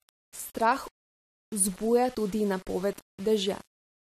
Strah vzbuja tudi napoved dežja.